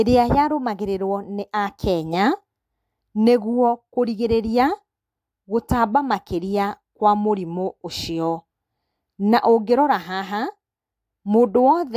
ĩrĩa yarũgamagĩrĩrwo nĩ akenya nĩguo kũrigĩrĩria gũtamba makĩria kwa mũrimũ ũcio. Na ũngĩrona haha mũndũ wothe